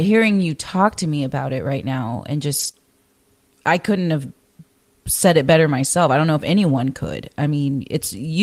hearing you talk to me about it right now and just, I couldn't have said it better myself. I don't know if anyone could. I mean, it's you